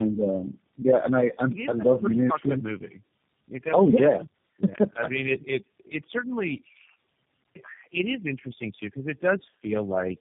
And um yeah, and I I'm, I love miniatures. movie. It oh yeah. yeah. yeah. I mean it it it certainly it is interesting too because it does feel like